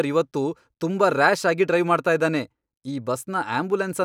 ಇವತ್ತು ತುಂಬಾ ರ್ಯಾಷ್ ಆಗಿ ಡ್ರೈವ್ ಮಾಡ್ತಾ ಇದಾನೆ. ಈ ಬಸ್ನ ಆಂಬ್ಯುಲೆನ್ಸ್